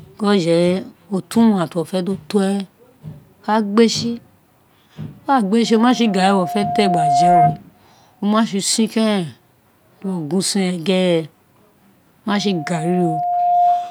gho, gin oje we oto viyan ti wo re do to ren wo ka gbe si, wo gba gbe si oma si gani wo fe te gba je oma se wari keren, di wo gunuse we gerere, garri